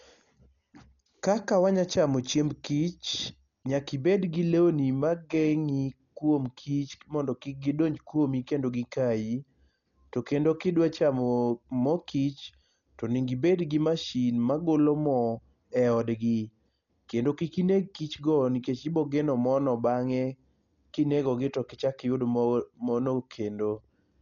Kaka wanyachamo chiemb kich, nyakibed gi lewni mageng'i kuom kich mondo kik gidonj kuomi kendo gikayi. To kendo kidwachamo mo kich tonego ibed gi mashin magolo mo e odgi. Kendo kik ineg kichgo nikech ibogeno mono bang'e. Kinegogi tokichak iytud mono kendo.